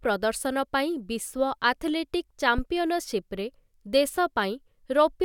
ପ୍ରଦର୍ଶନ ପାଇଁ ବିଶ୍ୱ ଆଥଲେଟିକ୍ ଚାମ୍ପିଅନସିପରେ ଦେଶ ପାଇଁ